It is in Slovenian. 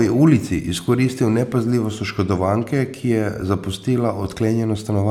ulici izkoristil nepazljivost oškodovanke, ki je zapustila odklenjeno